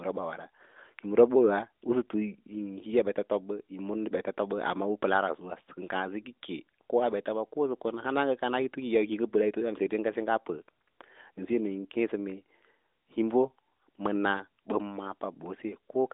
u robawara hin robawa yín hiiyaa ɓets fonnə yin mon ɓets tobbə amma u pəlaarawa kə nga sikike, ko han ɓets ba ko ngə kona hana ngə kana hito kiyan yi ngə bədə saí ngaa pəə ən digo nə keẽ sə mee himbə ma na ɓən maꞌa’ pabbose ko